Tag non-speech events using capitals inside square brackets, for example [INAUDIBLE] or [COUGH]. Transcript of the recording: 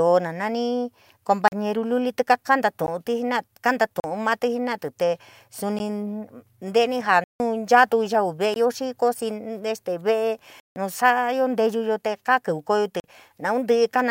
naa nani compañeru lulití kaa kantatu'utí jena'atí, kantatuún matí jena'atí tee suni [HESITATION] tee ni jaa nuu nchaatu yau ve'eyo xii [HESITATION] stee ve'e nuu sa'ayo nteyuyo tee kakukoyotí naun tí'í